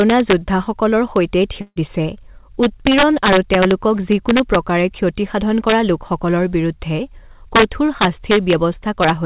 ৰোনা যোদ্ধাসকলৰ সৈতে থিয় দিছে, উৎপীড়ন আৰু তেওঁলোকক যিকোনো প্ৰকাৰে ক্ষতি সাধন কৰা লোকসকলৰ বিৰুদ্ধে কঠোৰ শাস্তিৰ ব্যৱস্থা কৰা